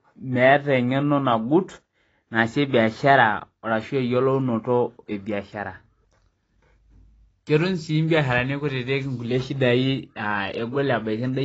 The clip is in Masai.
meeta eng'eno nagut naasie biashara arashu eyiolounoto ebiashara. Ketum si ibiasharani kutitik inkulie shidai ah egol ebaiki idaiki